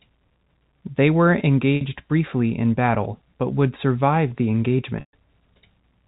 They were engaged briefly in battle, but would survive the engagement.